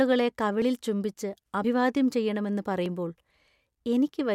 ആളുകളെ കവിളിൽ ചുംബിച്ച് അഭിവാദ്യം ചെയ്യണമെന്നു പറയുമ്പോൾ എനിക്ക്